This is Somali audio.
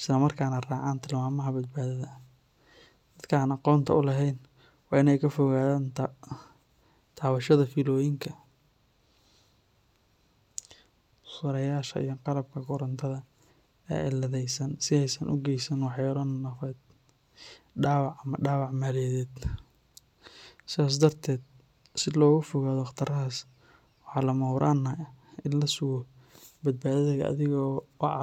isla markaana raacaan tilmaamaha badbaadada. Dadka aan aqoonta u lahayn waa in ay ka fogaadaan taabashada fiilooyinka, furayaasha iyo qalabka korontada ee ciladaysan si aysan u geysan waxyeello nafeed, dhaawac ama dhaawac maaliyadeed. Sidaas darteed, si looga fogaado khatarahaas, waxaa lama huraan ah in la sugo badbaadada adigoo wacaya